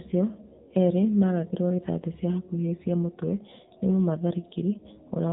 acio erĩ marathirwo rithathi cia hakuhĩ cia mũtwe nĩ mũmatharĩkĩri ũrĩa